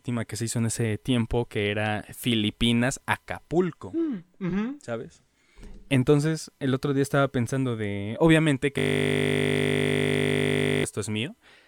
que se hizo en ese tiempo que era Filipinas, Acapulco, mm. ¿sabes? Entonces, el otro día estaba pensando de, obviamente, ¿qué esto es mío.